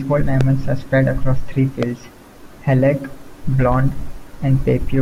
diamonds are spread across three fields: Halleck, Blonde, and Papio